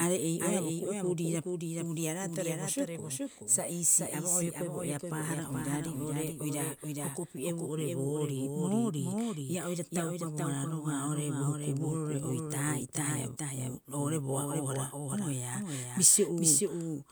are'ei'oea bo ku'uku'u riira puuriaraaro tare bo suku'u, sa iisii aba'oe hioko'i bo eapaahara oiraarei oo'ore oira hokopi'ebuu oo'ore boorii. Boorii ia oira taupabohara rogaa oo'ore bo hukubuu'oro roo'ore oitaa'ita haia roo'ore boa'oohara'oea bisio uu